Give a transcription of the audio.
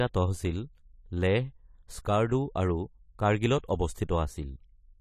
তহচিল লেহ, স্কাৰ্ডু আৰু কাৰ্গিলত অৱস্থিত আছিল।